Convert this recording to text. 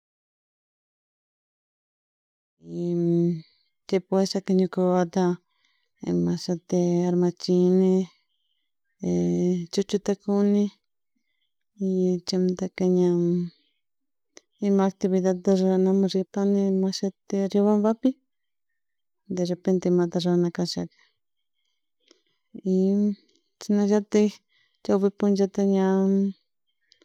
aminalkunamun karani chapuk washaka ñuka wawata e mashiti armachini chcuta kuni y chaymuunta ña ima actividad ruranamun ripani riobambapi derrepente imata rana casha y shinalaltak chaypi puncha ña